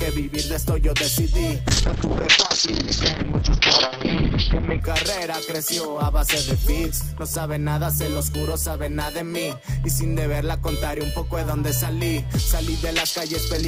que vivir de esto yo decidí. La tuve fácil, dicen muchos por ahí. Que mi carrera creció a base de fits. No sabe nada, se los juro, sabe nada de mí. Y sin deberla contaré un poco de dónde salí. Salí de las calles